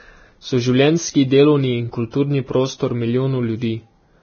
So življenjski, delovni in kulturni prostor milijonov ljudi.